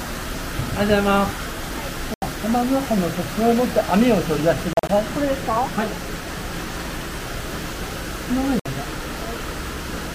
ありがとうございます浜の中の鉄を持って網を取り出してください。これですかはい。この上に